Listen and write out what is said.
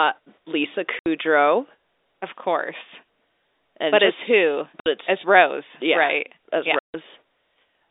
Lisa Kudrow. Of course. And but just, it's who? But it's as Rose, yeah, right? As yeah. Rose.